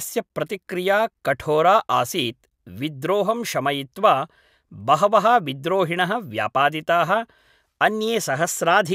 प्रतिक्रिया कठोरा आसीत् विद्रोहं शमयित्वा, बहवः विद्रोहिणः व्यापादिताः, अन्ये सहस्राधिकाः